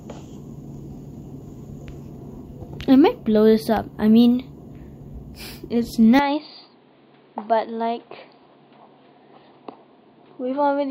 I might blow this up. I mean it's nice, but like we've already